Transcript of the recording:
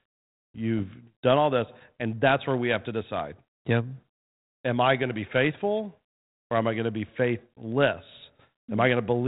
you've done all this, and that's where we have to decide. Yep. Am I going to be faithful or am I going to be faithless? Am I going to